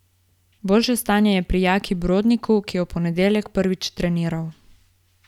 Boljše stanje je pri Jaki Brodniku, ki je v ponedeljek prvič treniral.